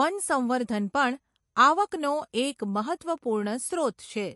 વનસંવર્ધન પણ આવકનો એક મહત્ત્વપૂર્ણ સ્રોત છે.